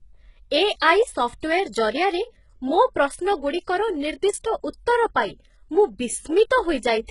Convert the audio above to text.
AI. Software ଜରିଆରେ ମୋ ପ୍ରଶ୍ନଗୁଡ଼ିକର ନିର୍ଦ୍ଦିଷ୍ଟ ଉତ୍ତର ପାଇ ମୁଁ ବିସ୍ମିତ ହୋଇଯାଇଥିଲି।